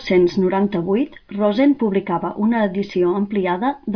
nou-cents noranta-vuit, Rosen publicava una edició ampliada